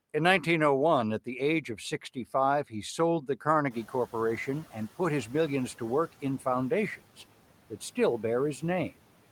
In 1901, at the age of 65, he sold the Carnegie Corporation and put his millions to work in foundations that still bear his name.